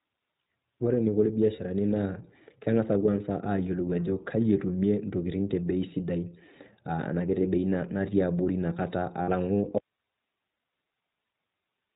Wore eniko ilbiasharani naa kengasa kwanza ayiolou ajo kai etumie intokitin te bei sidai. Enakiti bei natii abori iniakata alangu